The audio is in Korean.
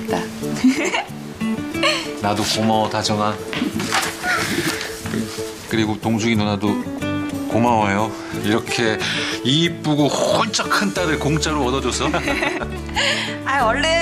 나도 고마워 다정아. 그리고 동중이 누나도 고마워요. 이렇게 이쁘고 혼자 큰 딸을 공짜로 얻어줘서. 아 얼른